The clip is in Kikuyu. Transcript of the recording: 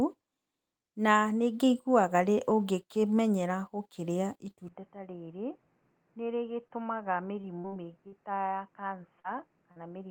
Na nĩngĩigua ũngĩkĩmenyera gũkĩrĩa itunda ta rĩrĩ, nĩrĩgĩtũmaga kĩrimũ mĩingĩ ta ya cancer, kana mĩrimũ